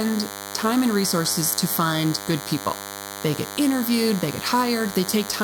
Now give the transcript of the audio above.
time and resources to find good people. They get interviewed, they get hired, they take time